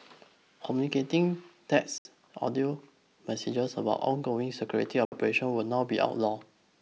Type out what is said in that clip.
communicating text audio messages about ongoing security operations will not be outlawed